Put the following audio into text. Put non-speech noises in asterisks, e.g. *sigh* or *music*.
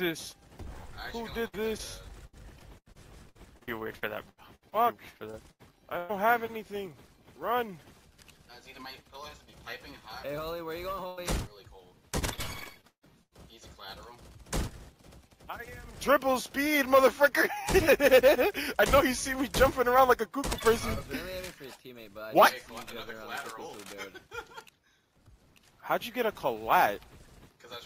Jesus, who did like this? You're weird for that, bro. Fuck. For that. I don't have anything. Run. Because either my pillow has to be piping hot. Hey, Holy, where you going, Holy? Really cold. collateral. I am triple speed, motherfucker! *laughs* I know you see me jumping around like a cuckoo person. I was really aiming for his teammate, but I what? like How'd you get a collat? Because *laughs* I was